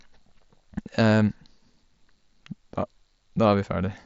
da Da er vi ferdig.